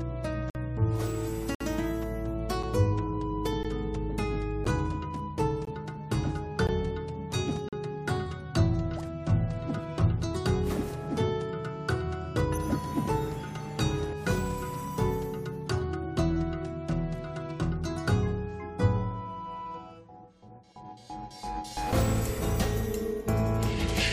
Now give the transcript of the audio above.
Música